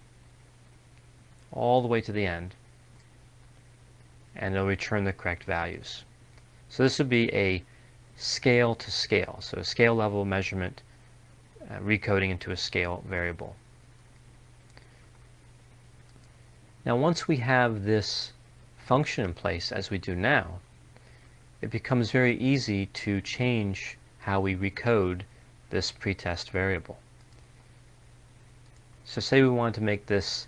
all the way to the end, and it'll return the correct values. So this would be a scale to scale, so a scale level measurement uh, recoding into a scale variable. Now once we have this function in place as we do now, it becomes very easy to change how we recode this pretest variable. So say we wanted to make this